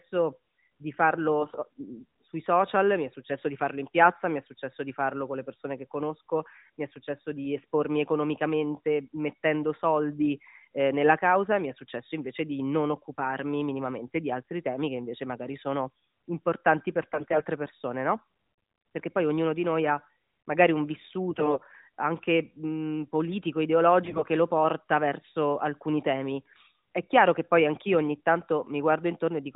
successo di farlo mhmm, sui social, mi è successo di farlo in piazza, mi è successo di farlo con le persone che conosco, mi è successo di espormi economicamente mettendo soldi eh, nella causa, mi è successo invece di non occuparmi minimamente di altri temi che invece magari sono importanti per tante altre persone, no? Perché poi ognuno di noi ha magari un vissuto anche mh, mhmm, politico, ideologico che lo porta verso alcuni temi. È chiaro che poi anch'io ogni tanto mi guardo intorno e dico: